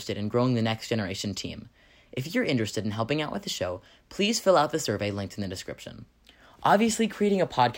in growing the next generation team. If you're interested in helping out with the show, please fill out the survey linked in the description. Obviously, creating a podcast